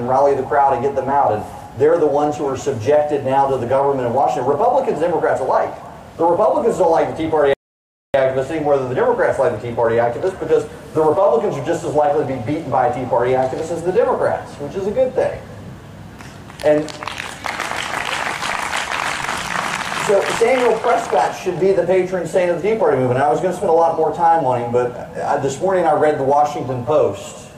and rally the crowd and get them out. And they're the ones who are subjected now to the government in Washington, Republicans, and Democrats alike. The Republicans don't like the Tea Party activists any more than the Democrats like the Tea Party activists because the Republicans are just as likely to be beaten by a Tea Party activist as the Democrats, which is a good thing. And so Samuel Prescott should be the patron saint of the Tea Party movement. I was going to spend a lot more time on him, but uh, I, this morning I read the Washington Post.